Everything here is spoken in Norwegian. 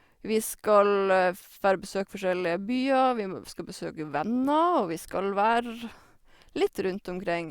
Vi skal fær og besøke forskjellige byer, vi må skal besøke venner og vi skal være litt rundt omkring.